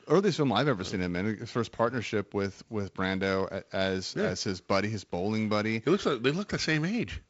earliest film I've ever seen him in, his first partnership with with Brando as yeah. as his buddy, his bowling buddy. He looks like they look the same age.